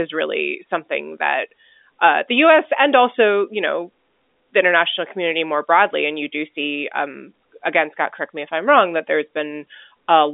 is really something that uh, the US and also, you know, the international community more broadly, and you do see um, again, Scott, correct me if I'm wrong, that there's been a